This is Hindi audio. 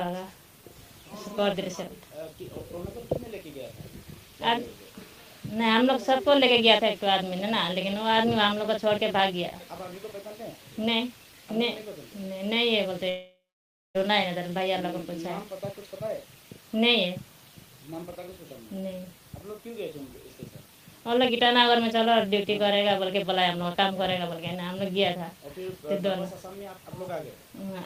होगा कर दे मतलब नहीं हम लोग सबको लेके गया था एक आदमी ने ना लेकिन वो आदमी हम लोग को छोड़ के भाग गया तो नहीं नहीं नहीं है बोलते ढूंढा है इधर भैया लोग नाम पता कुछ पता है नहीं है नाम पता कुछ पता नहीं, नहीं। आप लोग क्यों गए थे इसके साथ और लोग ईटानगर में चलो ड्यूटी करेगा बोल के बोला हम लोग काम करेगा बोल के ना हम लोग गया था तो, तो दोनों आप लोग हम्म,